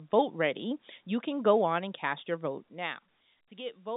vote ready, you can go on and cast your vote now. To get vote